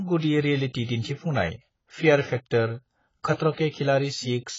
reality दिन्थिफुंनाय fear factor: Khatron Ke Khiladi